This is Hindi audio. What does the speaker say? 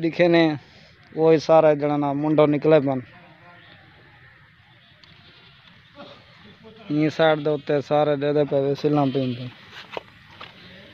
दिखे ने वो ही सारा जड़ा ना मुंडो निकले बन साइड के उत्ते सारे दे दे पे सिला पीते